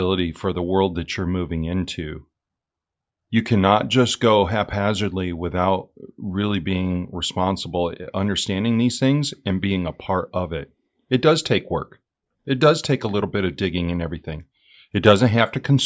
for the world that you're moving into. You cannot just go haphazardly without really being responsible, understanding these things, and being a part of it. It does take work it does take a little bit of digging and everything. It doesn't have to consume